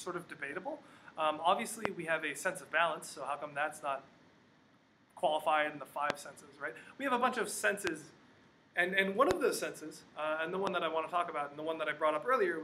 sort of debatable. Um, obviously, we have a sense of balance, so how come that's not qualified in the five senses, right? We have a bunch of senses, and, and one of those senses, uh, and the one that I want to talk about, and the one that I brought up earlier,